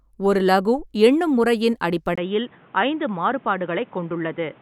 ஒரு லகு எண்ணும் முறையின் அடிப்படையில் ஐந்து மாறுபாடுகளைக் கொண்டுள்ளது.